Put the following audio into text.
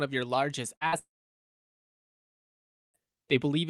of your largest assets they believe